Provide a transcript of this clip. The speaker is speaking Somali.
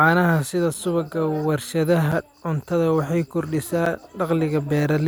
caanaha sida subagga warshadaha cuntada waxay kordhisaa dakhliga beeralayda.